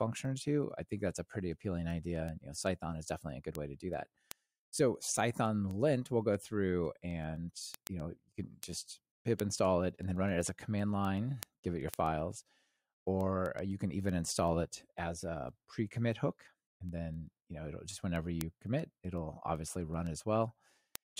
function or two. I think that's a pretty appealing idea. And, you know, Cython is definitely a good way to do that. So Cython lint will go through and you know you can just pip install it and then run it as a command line give it your files, or uh, you can even install it as a pre-commit hook, and then you know it'll just whenever you commit, it'll obviously run as well.